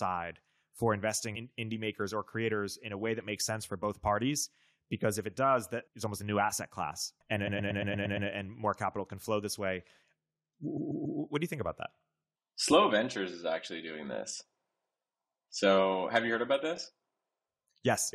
side for investing in indie makers or creators in a way that makes sense for both parties? Because if it does, that is almost a new asset class and, and more capital can flow this way. W- what do you think about that? Slow Ventures is actually doing this. So, have you heard about this? Yes,